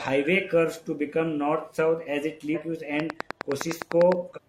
highway curves to become north-south as it leaves Syracuse and Kosciusko